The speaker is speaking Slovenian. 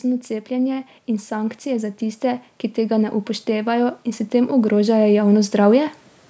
cepljenje in sankcije za tiste, ki tega ne upoštevajo in s tem ogrožajo javno zdravje?